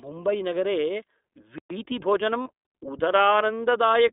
मुम्बैनगरे वीथिभोजनं उदरानन्ददायकं